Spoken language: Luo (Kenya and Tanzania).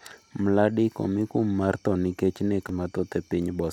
Mladic omi kum mar tho nikech nek mathoth e piny